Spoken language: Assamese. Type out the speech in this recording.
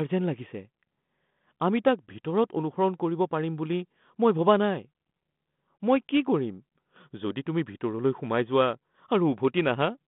যেন লাগিছে। আমি তাক ভিতৰত অনুসৰণ কৰিব পাৰিম বুলি মই ভবা নাই। মই কি কৰিম যদি তুমি ভিতৰলৈ সোমাই যোৱা আৰু উভতি নাহা?